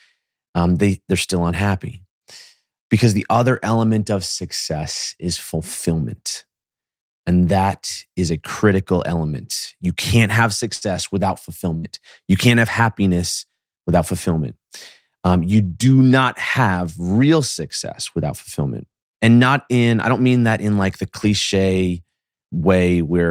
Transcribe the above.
Um, they, they're still unhappy because the other element of success is fulfillment. And that is a critical element. You can't have success without fulfillment. You can't have happiness without fulfillment. Um, you do not have real success without fulfillment. And not in, I don't mean that in like the cliche way where